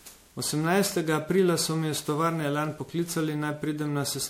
Osemnajstega aprila so me iz tovarne Elan poklicali, naj pridem na